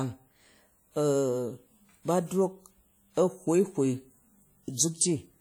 ba drok a hwoi u hwok ʒuk ji